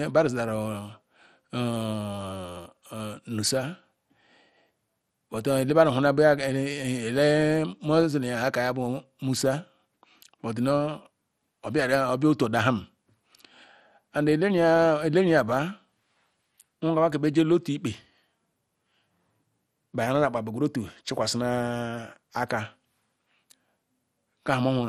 vusa but mozunu nhaka yabu musa but nu oba otu-oda ham but eleriya be gweru otu ehikwasi na akah kah nmeohuru